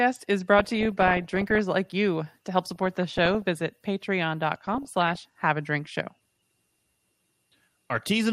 is brought to you by drinkers like you. To help support the show, visit patreon.com slash have a drink show. Artisanal